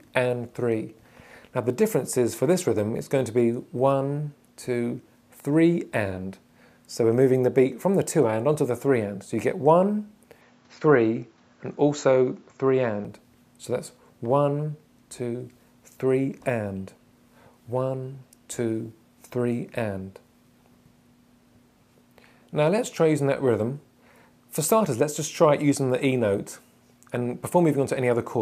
and three. Now the difference is for this rhythm, it's going to be one, two, three, and. So we're moving the beat from the two and onto the three and. So you get one, three, and also three and. So that's one, two, three, and. One, two, three, and. Now let's try using that rhythm. For starters, let's just try using the E note. And before moving on to any other chords,